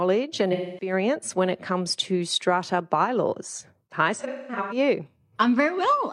knowledge and experience when it comes to strata bylaws. Hi, Savina, how are you? I'm very well,